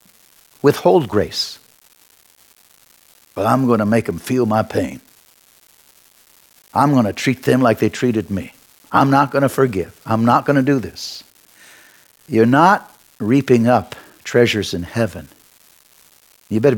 Withhold grace but I'm going to make them feel my pain. I'm going to treat them like they treated me. I'm not going to forgive. I'm not going to do this. You're not reaping up treasures in heaven. You better